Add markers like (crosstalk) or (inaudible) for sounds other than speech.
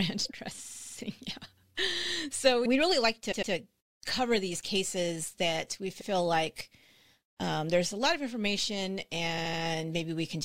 ranch (laughs) dressing. Yeah, (laughs) so we really like to cover these cases that we feel like um, there's a lot of information and maybe we can